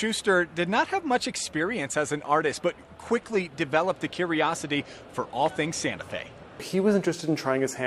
Shuster did not have much experience as an artist, but quickly developed a curiosity for all things Santa Fe. He was interested in trying his